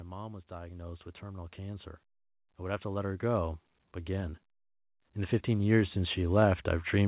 mom was diagnosed with terminal cancer. I would have to let her go again. In the 15 years since she left, I've dreamed of